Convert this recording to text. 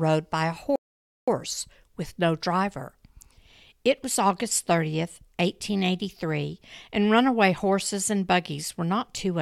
road by a horse with no driver. It was August 30th, 1883, and runaway horses and buggies were not too